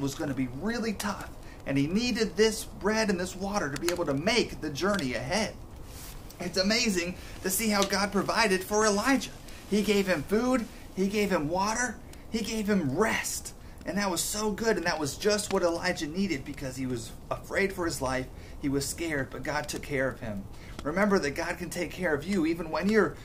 was going to be really tough, and he needed this bread and this water to be able to make the journey ahead. It's amazing to see how God provided for Elijah. He gave him food, he gave him water, he gave him rest. And that was so good, and that was just what Elijah needed because he was afraid for his life. He was scared, but God took care of him. Remember that God can take care of you even when you're